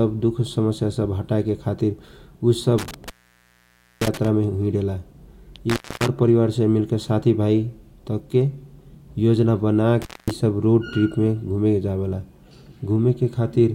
सब दुख समस्या सब ह हटाएके खातिर ऊ सब मे हिडेला । यि परिवार से मिलके साथी भाई तके योजना बनाके सब रोड ट्रीप मे जावेला, घुमेके खातिर